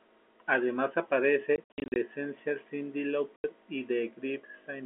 Además aparece en "The Essential Cyndi Lauper" y "The Great Cyndi